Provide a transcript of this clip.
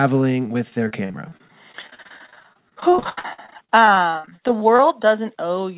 traveling with their camera? Whew. Um, the world doesn't owe